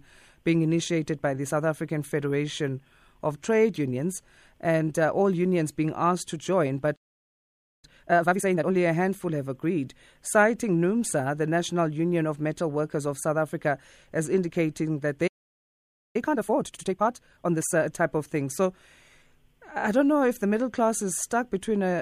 being initiated by the South African Federation of Trade Unions and uh, all unions being asked to join, but uh, Vavi saying that only a handful have agreed, citing NUMSA, the National Union of Metal Workers of South Africa, as indicating that they can't afford to take part on this uh, type of thing. So I don't know if the middle class is stuck between a,